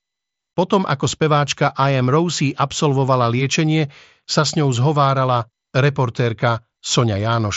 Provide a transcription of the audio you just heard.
Potom, ako speváčka I.M. Rosie absolvovala liečenie, sa s ňou zhovárala reportérka Sonia